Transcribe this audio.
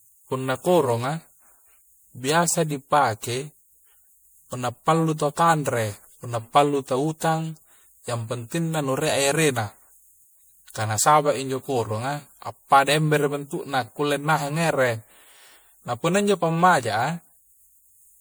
Punna koronga, biasa dipaka i punna palluki tu kanre punna pallu ta utang yang penting na rie erena karna saba injo koronga appada embere bentuk na kulle nahang ere na kulle na injo pammaja a